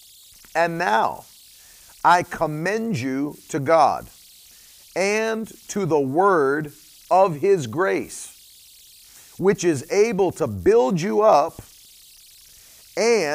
And now I commend you to God and to the word of his grace, which is able to build you up and